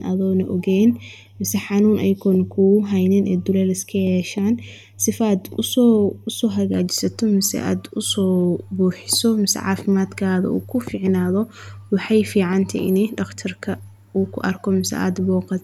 adigo o ogeen mise xanuun ayago kugu haynin iney duleel yeeshan, si aad u soo hagaajiso ama u soo buxiso waxa fican inad daqtarka boqato.